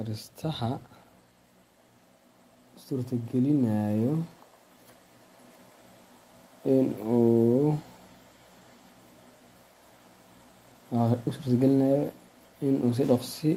akhristaha u suurtagelinaya in uu si dhakhso